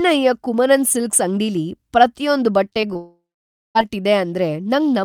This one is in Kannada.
ಚೆನ್ನೈಯ ಕುಮರನ್ ಸಿಲ್ಕ್ಸ್ ಅಂಗ್ಡಿಲಿ ಪ್ರತಿಯೊಂದ್ ಬಟ್ಟೆಗೂ ಚಾರ್ಟ್ ಇದೆ ಅಂದ್ರೆ ನಂಗ್